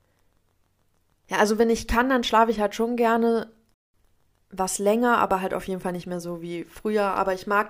ja, also wenn ich kann, dann schlafe ich halt schon gerne was länger, aber halt auf jeden Fall nicht mehr so wie früher. Aber ich mag